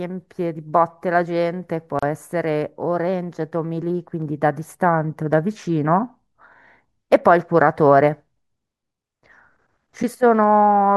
riempie di botte la gente, può essere o ranged o melee, quindi da distante o da vicino. E poi il curatore. Ci sono